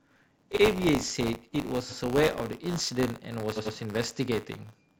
A V A said it was aware of the incident and was investigating